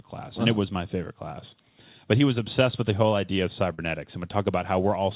class. And it uh-huh. was my favorite class. But he was obsessed with the whole idea of cybernetics and would talk about how we're all